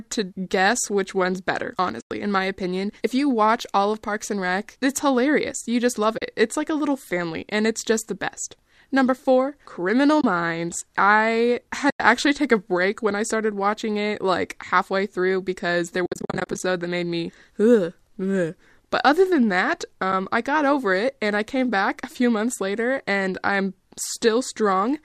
to guess which one's better, honestly, in my opinion. If you watch all of Parks and Rec, it's hilarious. You just love it. It's like a little family, and it's just the best. Number four, Criminal Minds. I had actually take a break when I started watching it, like halfway through, because there was one episode that made me, ugh, ugh. But other than that, um, I got over it and I came back a few months later and I'm still strong.